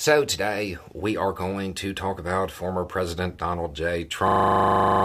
So, today we are going to talk about former President Donald J. Trump.